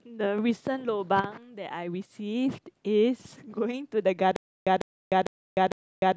the recent lobang that I received is going to the gardens-by-the-bay bucks